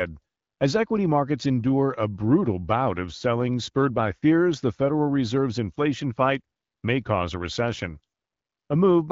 As equity markets endure a brutal bout of selling spurred by fears the Federal Reserve's inflation fight may cause a recession. A move